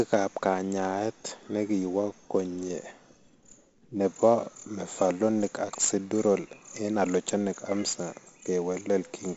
kanyaayet ne kiwo konyee nebo mevalonic acidural en allogenic amsa kewelel